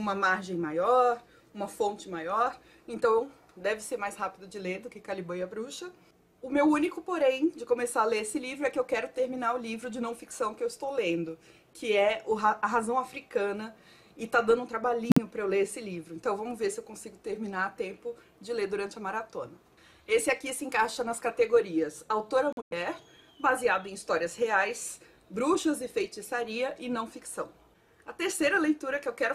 uma margem maior, uma fonte maior, então deve ser mais rápido de ler do que Caliban e a Bruxa. O meu único porém de começar a ler esse livro é que eu quero terminar o livro de não ficção que eu estou lendo, que é A Razão Africana, e tá dando um trabalhinho para eu ler esse livro. Então vamos ver se eu consigo terminar a tempo de ler durante a maratona. Esse aqui se encaixa nas categorias autora mulher, baseado em histórias reais, bruxas e feitiçaria e não ficção. A terceira leitura que eu quero